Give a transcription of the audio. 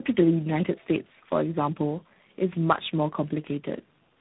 to the united states for example it's much more complicated